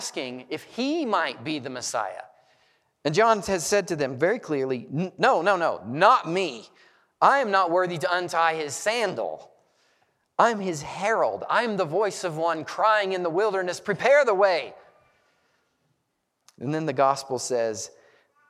asking if he might be the Messiah. And John has said to them very clearly, No, no, no, not me. I am not worthy to untie his sandal. I'm his herald. I'm the voice of one crying in the wilderness, Prepare the way. And then the gospel says,